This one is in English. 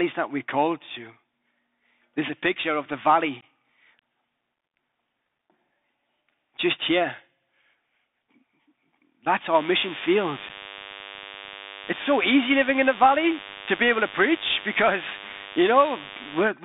that we're called to. There's a picture of the valley just here. That's our mission field. It's so easy living in the valley to be able to preach because you know, we're,